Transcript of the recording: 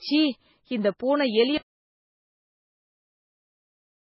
ச்சீ, இந்த பூனை எலியை